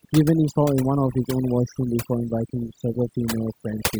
he even installed in one of his own washroom before inviting several female friends to